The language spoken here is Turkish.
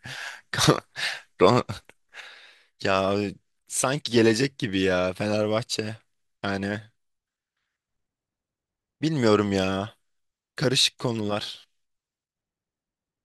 Ron- Ya abi, sanki gelecek gibi ya Fenerbahçe. Yani bilmiyorum ya. Karışık konular.